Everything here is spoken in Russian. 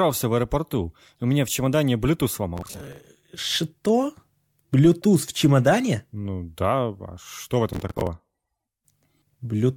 в аэропорту. У меня в чемодане Bluetooth сломался. Э, что? Bluetooth в чемодане? Ну да, а что в этом такого?